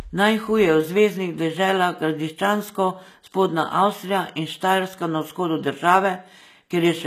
Najhuje je v zveznih deželah Gradiščansko, Spodnja Avstrija in Štajerska na vzhodu države, kjer je